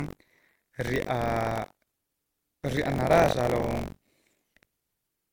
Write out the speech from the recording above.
riáha riáha narasha lóhon